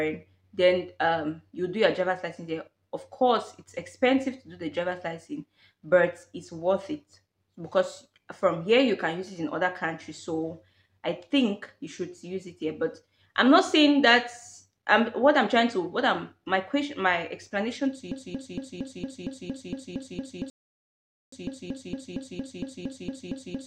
then um you do your driver's license there of course it's expensive to do the driver's license but it's worth it because from here you can use it in other countries so i think you should use it here but i'm not saying that um what i'm trying to what i'm my question my explanation to to